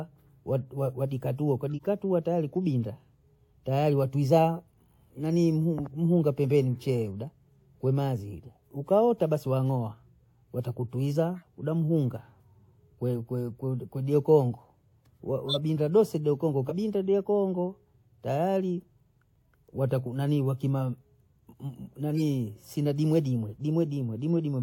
wadikatua ukadikatua tayari kubinda tayri watwizaa nanii m- mhunga pembeni mcheye hudaa komaa zita ukaota basi wang'oa watakuita huda mhunga ku- ku- kudie kongo wabida dose do kongo kabinda do kongo tayari watakunanii wakima m- nanii sino dimwedimwe dimwedimwe